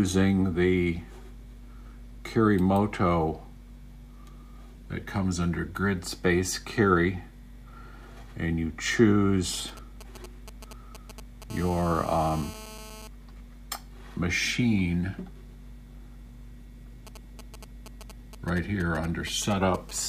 using the Kiri:Moto that comes under Grid.Space carry and you choose your um, machine right here under setups